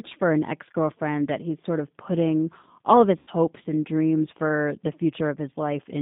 for an ex-girlfriend that he's sort of putting all of his hopes and dreams for the future of his life